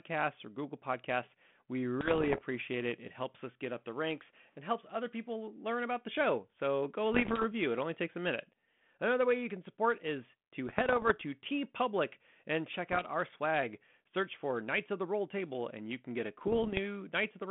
Podcasts or Google Podcasts. We really appreciate it. It helps us get up the ranks and helps other people learn about the show. So go leave a review, it only takes a minute. Another way you can support is to head over to TeePublic and check out our swag. Search for Knights of the Roll Table and you can get a cool new Knights of the